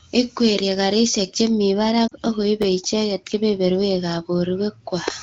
Ikwerie garisiek chemi barak akoibe icheget kebeberwekan borwek Kwai